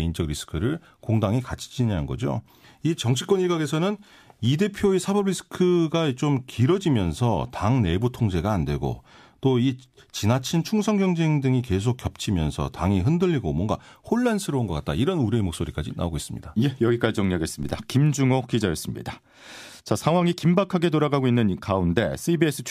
개인적 리스크를 공당이 같이 지냐는 거죠. 이 정치권 일각에서는 이 대표의 사법 리스크가 좀 길어지면서 당 내부 통제가 안 되고 또이 지나친 충성 경쟁 등이 계속 겹치면서 당이 흔들리고 뭔가 혼란스러운 것 같다 이런 우려의 목소리까지 나오고 있습니다. 예, 여기까지 정리하겠습니다. 김중호 기자였습니다. 자, 상황이 긴박하게 돌아가고 있는 가운데 CBS